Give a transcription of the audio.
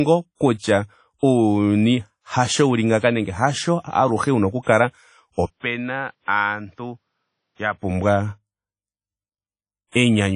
kutya uuyuni hasho wuli ngaanka nenge hasho aluhe wuna oku kala opena aantu ya pumbwa enyanyu